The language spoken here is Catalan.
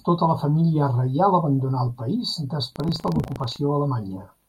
tota la família reial abandonà el país després de l'ocupació alemanya.